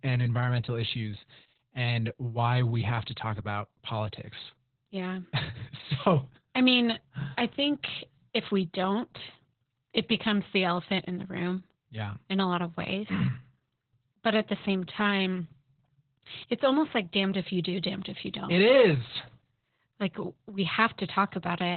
and environmental issues and why we have to talk about politics. Yeah. so I mean, I think if we don't, it becomes the elephant in the room. Yeah. In a lot of ways. but at the same time, it's almost like damned if you do, damned if you don't. It is. Like we have to talk about it.